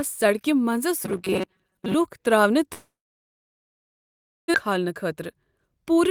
سڑکہ منزس رُکیے لُکھ تراونہٕ کھالنہٕ خٲطرٕ۔ پوٗرٕ